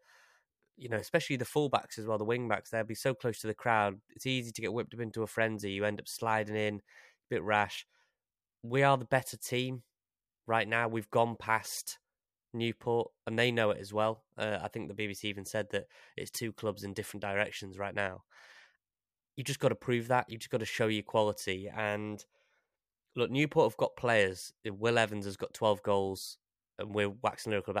you know especially the fullbacks as well the wingbacks they'll be so close to the crowd it's easy to get whipped up into a frenzy you end up sliding in a bit rash. We are the better team right now. We've gone past Newport, and they know it as well. Uh, I think the BBC even said that it's two clubs in different directions right now. You just got to prove that. You just got to show your quality. And look, Newport have got players. Will Evans has got 12 goals, and we're waxing lyrical about